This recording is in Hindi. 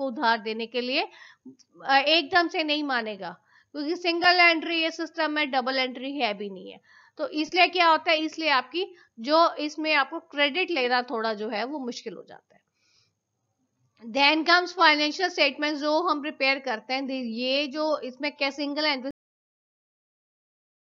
उधार देने के लिए एकदम से नहीं मानेगा क्योंकि सिंगल एंट्री ये सिस्टम में डबल एंट्री है भी नहीं है तो इसलिए क्या होता है इसलिए आपकी जो इसमें आपको क्रेडिट लेना थोड़ा जो है वो मुश्किल हो जाता है देन कम्स फाइनेंशियल स्टेटमेंट जो हम प्रिपेयर करते हैं ये जो इसमें क्या सिंगल एंट्री